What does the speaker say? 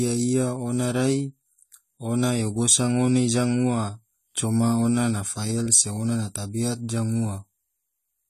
ia ona rai ona yo gosa ngone jang ua, coma ona na fael se ona tabeat jang ua